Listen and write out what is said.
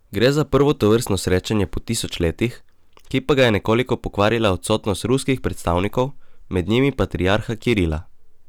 Gre za prvo tovrstno srečanje po tisoč letih, ki pa ga je nekoliko pokvarila odsotnost ruskih predstavnikov, med njimi patriarha Kirila.